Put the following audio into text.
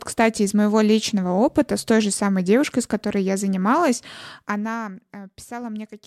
кстати, из моего личного опыта с той же самой девушкой, с которой я занималась, она э, писала мне